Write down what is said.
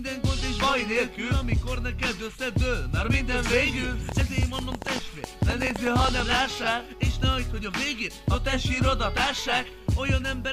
minden gond és baj nélkül Amikor neked összedől már minden végül Ezért mondom testvér, ne nézzél, ha nem lássál És ne hagyd, hogy a végén a te sírod a társák Olyan